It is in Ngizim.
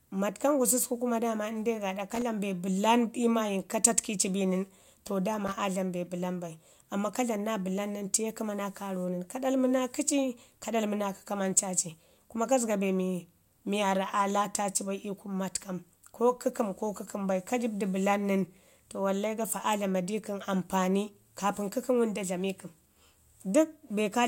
matkam gususku kuma daama inde gaaɗa ka dlam be bəlan ii maayin ka tatki ci bin nən to daama aa dlama be bəlan bai, amman ka dlamu naa bəlan nən liye kəma naa kaarak nən, ko ɗalmu naa kəci ka ɗalmu naa kə kamanca ci kuma ka zəga be mi mi waarra aa data ci bai ii kunu matkam ko kəkəm ko kəkəm bai, ka jibu du bəlam nən to wallai gafa aa dlama di kəm ampani kaapən kəkəm da